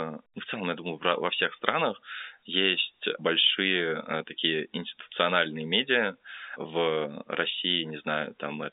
ну, в целом, я думаю, во всех странах есть большие а, такие институциональные медиа. В России, не знаю, там